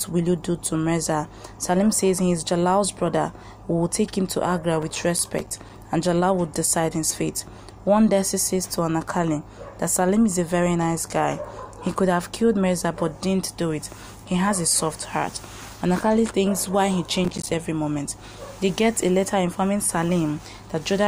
will you do to Mirza? Salim says he is Jalal's brother, who will take him to Agra with respect, and Jalal will decide his fate. One Desi says to Anarkali that Salim is a very nice guy. He could have killed Mirza but didn't do it. He has a soft heart. Anarkali thinks why he changes every moment. They get a letter informing Salim that Jodha